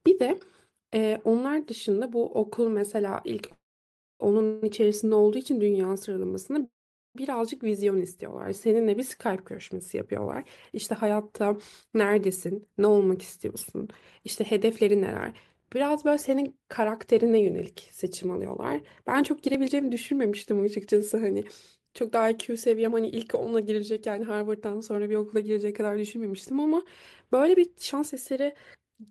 Bir de ee, onlar dışında bu okul mesela ilk onun içerisinde olduğu için dünya sıralamasında birazcık vizyon istiyorlar. Seninle bir Skype görüşmesi yapıyorlar. İşte hayatta neredesin, ne olmak istiyorsun, işte hedeflerin neler. Biraz böyle senin karakterine yönelik seçim alıyorlar. Ben çok girebileceğimi düşünmemiştim açıkçası hani. Çok daha IQ seviyem hani ilk 10'a girecek yani Harvard'dan sonra bir okula girecek kadar düşünmemiştim ama böyle bir şans eseri